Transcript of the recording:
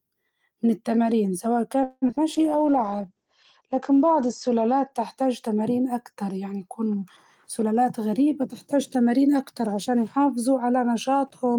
من التمارين سواء كانت مشي أو لعب، لكن بعض السلالات تحتاج تمارين أكتر يعني يكون سلالات غريبة تحتاج تمارين أكتر عشان يحافظوا على نشاطهم